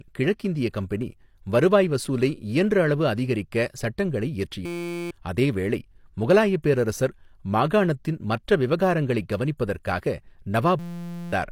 கிழக்கிந்திய கம்பெனி வருவாய் வசூலை இயன்றளவு அதிகரிக்க சட்டங்களை இயற்றியது, அதேவேளை முகலாயப் பேரரசர் மாகாணத்தின் மற்ற விவகாரங்களைக் கவனிப்பதற்காக நவாபை நியமித்தார்.